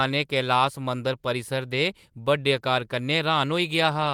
पराने कैलास मंदर परिसर दे बड्डे आकार कन्नै र्‌हान होई गेआ हा!